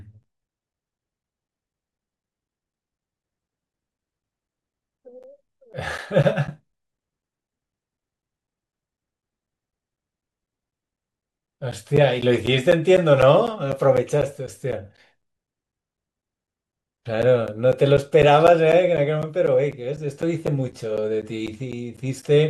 Hostia, y lo hiciste, entiendo, ¿no? Aprovechaste, hostia. Claro, no te lo esperabas, ¿eh? en aquel momento, pero hey, que es- esto dice mucho de ti. Hici- Hiciste